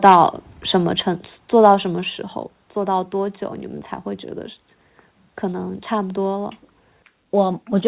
到什么程，做到什么时候，做到多久，你们才会觉得是可能差不多了？我我觉